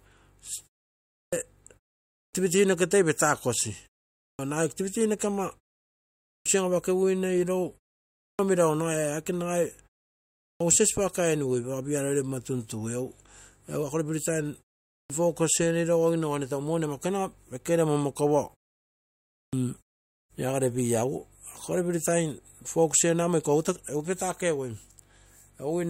ee activity noke toi petakasi, nagai activity noke meragu egu defocus enino agino oo me tasu money amai ekenua okegere monmokopo lagere beer egu lager free time focus enino iko amo egu petakegui ogigui